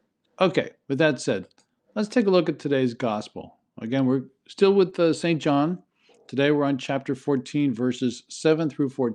Okay, with that said, Let's take a look at today's gospel. Again, we're still with uh, St. John. Today we're on chapter 14, verses 7 through